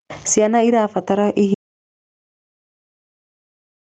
Ciana irabatara ihinda